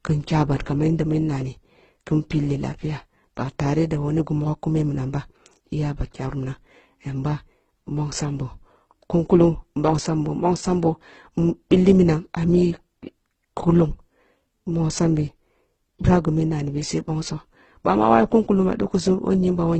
kin kyaban kaman yanda mun nani kun plli lafiya ba tareh da ku gi mogoh kumeh minam ɓa iyaba kyar minam yamba mbongsam boh, kun kullung mbong sam boh mbongsam boh mu billi minam a mi kullung mbongsam bi bira gami nnanibi sai bongsoh bamu wawu kun kkullung ba dukusum woh nyimba, who